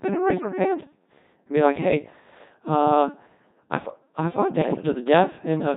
they didn't raise their hand and be like, hey, uh, I, f- I fought Daniel to the death in uh,